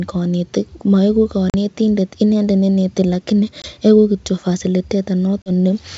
konetik, moikuu konetindet inendet neinete lakini ikuu kityok facilitator noton